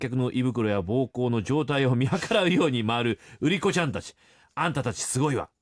客の胃袋や膀胱の状態を見計らうように回る売り子ちゃんたちあんたたちすごいわ